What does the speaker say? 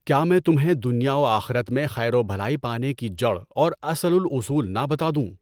کیا میں تمہیں دنیا وآخرت میں خیر و بھلائی پانے کی جڑ اور اصلُ الأُصول نہ بتا دوں ؟